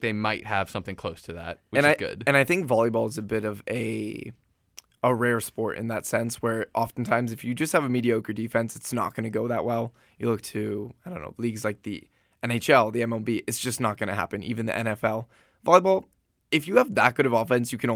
they might have something close to that, which and is I, good. And I think volleyball is a bit of a a rare sport in that sense, where oftentimes if you just have a mediocre defense, it's not going to go that well. You look to I don't know leagues like the NHL, the MLB, it's just not going to happen. Even the NFL, volleyball, if you have that good of offense, you can